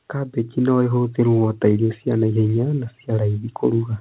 Kambĩji no ĩhũthĩrwo ta irio cia naihenya na cia raithĩ kũruga